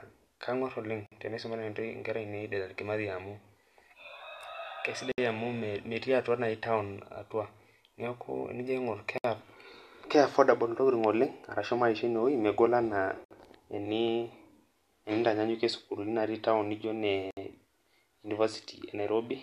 kangor oleng tenisumare nkera ainei amu metui atua taun oleng meaku enijo aingur megol maisha oleng tenintanyanyukie maisha natii sukulini etaun anaa university of Nairobi